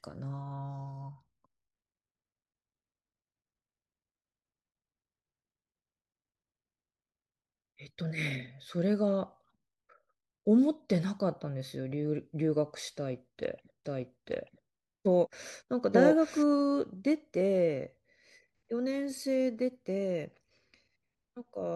かな。えっとね、それが思ってなかったんですよ、留、留学したいって。そう、なんか大学出て、4年生出て、なんか